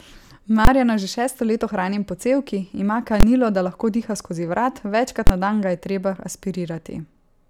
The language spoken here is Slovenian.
Marjana že šesto leto hranim po cevki, ima kanilo, da lahko diha skozi vrat, večkrat na dan ga je treba aspirirati.